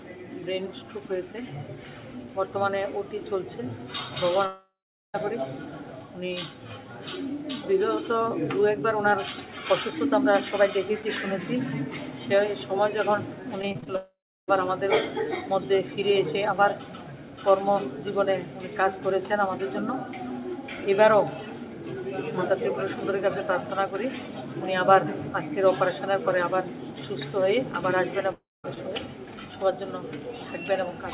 brain stroke হয়েছে বর্তমানে অতি চলছে ভগবানের করি উনি বিগত দু একবার ওনার অসুস্থতা আমরা সবাই দেখেছি শুনেছি সে সময় যখন উনি আবার আমাদের মধ্যে ফিরে এসে আবার কর্মজীবনে উনি কাজ করেছেন আমাদের জন্য এবারও মাতা ত্রিপুরা সুন্দরের কাছে প্রার্থনা করি উনি আবার আজকের অপারেশনের পরে আবার সুস্থ হয়ে আবার আসবেন আমাদের সঙ্গে সবার জন্য থাকবেন এবং কাজ